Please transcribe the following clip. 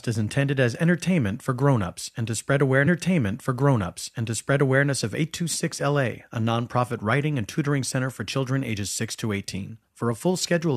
is intended as entertainment for grown-ups and to spread awareness of 826 LA, a nonprofit writing and tutoring center for children ages 6 to 18. For a full schedule